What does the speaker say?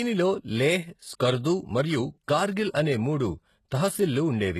దీనిలో లేహ్, స్కర్దు మరియు కార్గిల్ అనే మూడు తహసీల్లు ఉండేవి.